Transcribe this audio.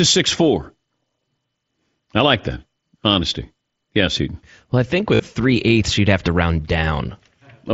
six four. I like that honesty. Yes, he. Well, I think with three eighths, you'd have to round down. Oh,